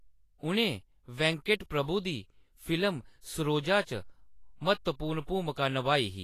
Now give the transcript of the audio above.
उʼनें वेंकट प्रभु दी फिल्म सरोजा च म्हत्तवपूर्ण भूमका नभाई